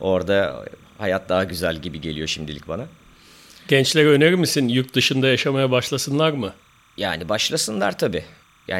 Orada hayat daha güzel gibi geliyor şimdilik bana. Gençlere önerir misin yurt dışında yaşamaya başlasınlar mı? Yani başlasınlar tabii. Yani